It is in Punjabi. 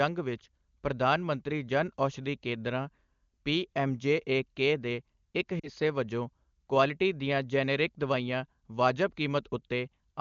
ਜੰਗ ਵਿੱਚ ਪ੍ਰਧਾਨ ਮੰਤਰੀ ਜਨ ਔਸ਼ਧੀ ਕੇਂਦਰਾਂ ਪੀਐੱਮਜੇਏਕੇ ਦੇ ਇੱਕ ਹਿੱਸੇ ਵਜੋਂ ਕੁਆਲਿਟੀ ਦੀਆਂ ਜੈਨੇਰਿਕ ਦਵਾਈਆਂ ਵਾਜਬ ਕੀਮਤ ਉੱਤੇ